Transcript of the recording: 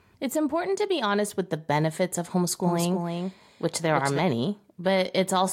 It's important to be honest with the benefits of homeschooling, which there are many, but it's